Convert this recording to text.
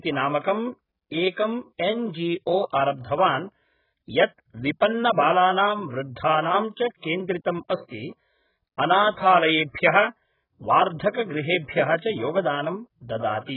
इति नामकम् एकम् एन् जी ओ आरब्धवान् यत् विपन्नबालानां वृद्धानां च केन्द्रितम् अस्ति, अनाथालयेभ्यः वार्धकगृहेभ्यः च योगदानं ददाति।